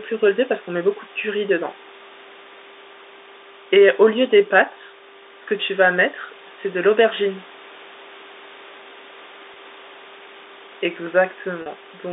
plus relevée parce qu'on met beaucoup de curry dedans. Et au lieu des pâtes, ce que tu vas mettre, c'est de l'aubergine. Exactement. Donc,